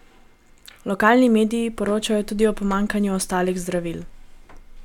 Lokalni mediji poročajo tudi o pomanjkanju ostalih zdravil.